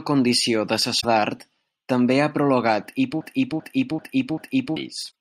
condició d’assessor d’art també ha prologat i treballs.